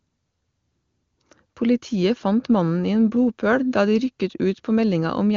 Politiet fant mannen i en blodpøl da de rykket ut på meldinga om